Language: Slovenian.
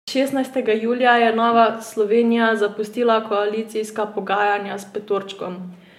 Šestnajstega julija je Nova Slovenija zapustila koalicijska pogajanja s petorčkom.